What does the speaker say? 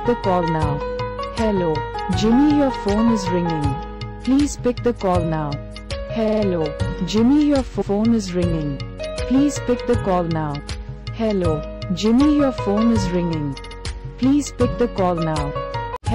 the call now. Hello, Jimmy, your phone is ringing. Please pick the call now. Hello, Jimmy, your phone is ringing. Please pick the call now. Hello, Jimmy, your phone is ringing. Please pick the call now.